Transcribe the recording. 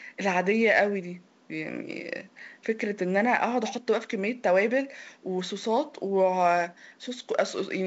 العاديه قوي دي يعني فكره ان انا اقعد احط بقى في كميه توابل وصوصات وصوص ك- أص- يعني